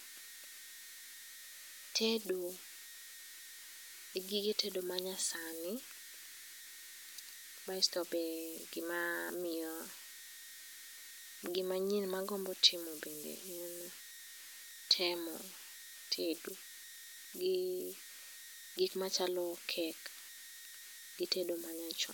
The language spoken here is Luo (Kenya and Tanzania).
tedo gigige tedo manyasani, basto be gimamiyo gimanyien ma agombo timo bende en temo tedo gi gik machalo kek gi tedo manyachon